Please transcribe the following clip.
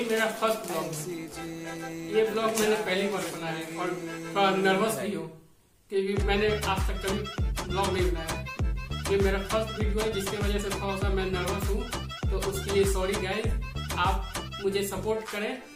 मेरा first blog ये blog मैंने पहली बार बनाया है और नर्वस भी हूँ क्योंकि मैंने आज तक कभी ब्लॉग नहीं बनाया ये मेरा फर्स्ट वीडियो है जिसकी वजह से थोड़ा सा मैं नर्वस हूँ तो उसके लिए सॉरी गाइस आप मुझे सपोर्ट करें